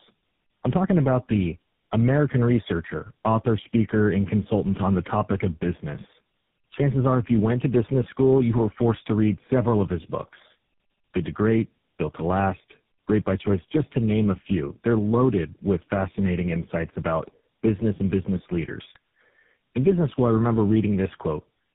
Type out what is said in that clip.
I'm talking about the American researcher, author, speaker, and consultant on the topic of business. Chances are, if you went to business school, you were forced to read several of his books Good to Great, Built to Last, Great by Choice, just to name a few. They're loaded with fascinating insights about business and business leaders. In business school, I remember reading this quote